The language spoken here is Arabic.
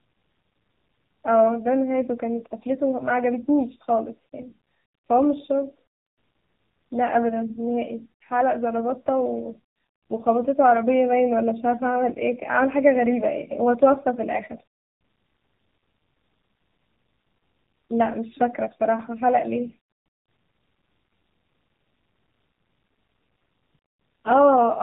اه ده نهايته كانت قفلته ما عجبتنيش خالص يعني فهو مش شرط لا ابدا نهائي حلق زلبطة و... وخبطته عربية باين ولا مش عارفة عمل ايه عمل حاجة غريبة يعني هو توفى في الاخر لا مش فاكرة بصراحة حلق ليه اه